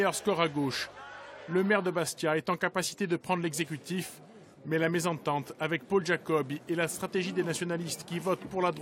score à gauche. Le maire de Bastia est en capacité de prendre l'exécutif mais la mésentente avec Paul Jacob et la stratégie des nationalistes qui votent pour la